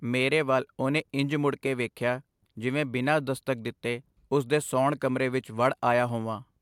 ਮੇਰੇ ਵਲ ਉਹਨੇ ਇੰਜ ਮੁੜ ਕੇ ਵੇਖਿਆ, ਜਿਵੇਂ ਬਿਨਾਂ ਦਸਤਕ ਦਿਤੇ ਉਸ ਦੇ ਸੌਣ-ਕਮਰੇ ਵਿਚ ਵੜ ਆਇਆ ਹੋਵਾਂ.